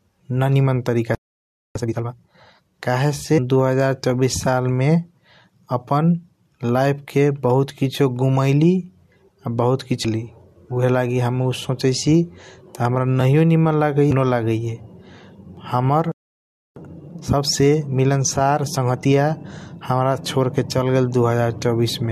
ननीमन तरीका से भीतल बा । कहेसे दु हजर चौबीस साल मे अपना लाइफ के बहुत किसियों गुमाइली आ बहुत किसीओ कर्ली उहएललगी । उ हम सोचैसि हाम्रा नहियों निमन लागैया निमनू लागैया हाम्रा सब से मिलन सर संघटिया हाम्रा सोरके चल गेल दु हजार चौबीस मे